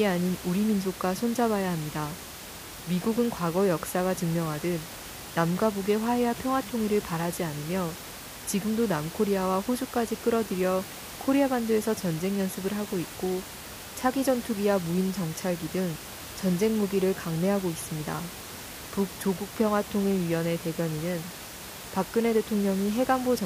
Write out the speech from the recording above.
아닌 우리 민족과 손잡아야 합니다. 미국은 과거 역사가 증명하듯 남과 북의 화해와 평화 통일을 바라지 않으며 지금도 남코리아와 호주까지 끌어들여 코리아 반도에서 전쟁 연습을 하고 있고 차기 전투기와 무인 정찰기 등 전쟁 무기를 강매하고 있습니다. 북조국평화통일위원회 대변인은 박근혜 대통령이 해간보